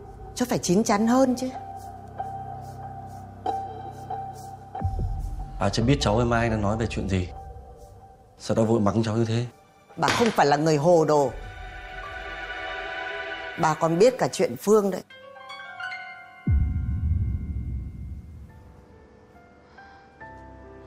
Cháu phải chín chắn hơn chứ Bà chưa biết cháu với Mai đang nói về chuyện gì Sao đã vội mắng cháu như thế Bà không phải là người hồ đồ Bà còn biết cả chuyện Phương đấy